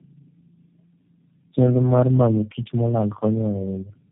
Chenro mar manyo kich molal konyo ahinya.